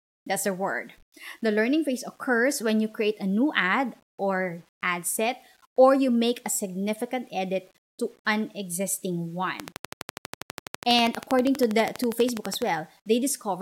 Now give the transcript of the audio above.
That's the word. The learning phase occurs when you create a new ad or ad set, or you make a significant edit to an existing one. And according to the to Facebook as well, they discovered